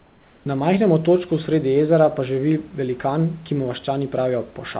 Na majhnem otočku sredi jezera pa živi Velikan, ki mu vaščani pravijo